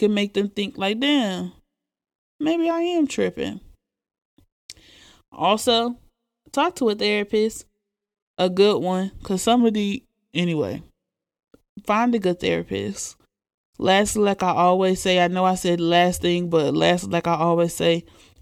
can make them think like, damn, maybe I am tripping. Also, talk to a therapist, a good one, because somebody, anyway, find a good therapist. Last, like I always say, I know I said last thing, but last, like I always say,